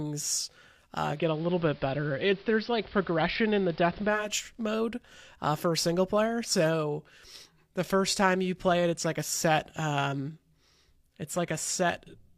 things uh, get a little bit better. It's there's like progression in the death match mode uh, for single player. So the first time you play it, it's like a set. Um, it's like a set